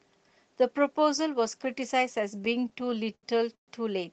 the proposal was criticised as being too little too late